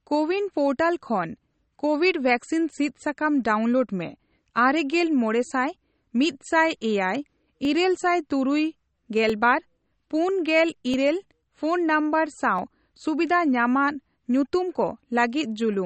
CoWIN portal ᱠᱷᱚᱱ covid vaccine ᱥᱤᱫ ᱥᱟᱠᱟᱢ ᱰᱟᱣᱩᱱᱞᱳᱰ ᱢᱮ ᱟᱨᱮᱜᱮᱞ ᱢᱚᱲᱮᱥᱟᱭ, ᱢᱤᱴᱥᱟᱭ ᱮᱭᱟᱭ, ᱤᱨᱟᱹᱞ ᱥᱟᱭ ᱛᱩᱨᱩᱭ ᱜᱮᱞ ᱵᱟᱨ, ᱯᱩᱱ ᱜᱮᱞ ᱤᱨᱟᱹᱞ ᱯᱷᱚᱱ ᱱᱚᱢᱵᱚᱨ ᱥᱟᱣ ᱥᱩᱵᱤᱫᱷ ᱧᱟᱢᱟᱱ ᱧᱩᱛᱩᱢ ᱠᱚ ᱞᱟᱹᱜᱤᱫ ᱡᱩᱞᱩᱝ